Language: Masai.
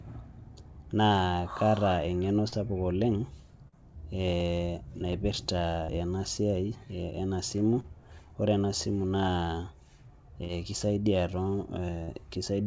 e smartphone naa kaata engeno sapuk oleng, naipirta, ena siai, ena simu, ore ena simu naa kisaidia